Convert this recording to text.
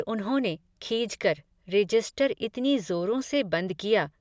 उन्होंने, खीझकर, रेजिस्टर इतनी ज़ोरों से बन्द किया,